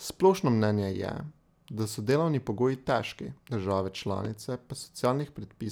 Splošno mnenje je, da so delovni pogoji težki, države članice pa socialnih predpisov